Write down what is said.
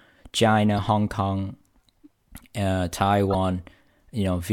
China, Hong Kong, uh, Taiwan, you know,